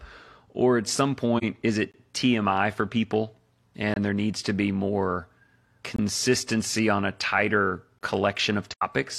Or at some point, is it TMI for people? And there needs to be more consistency on a tighter collection of topics.